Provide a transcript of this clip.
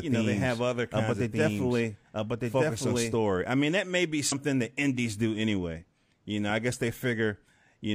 you know, they have other kinds of themes, uh, but they definitely focus on story. I mean, that may be something that indies do anyway. You know, I guess they figure, you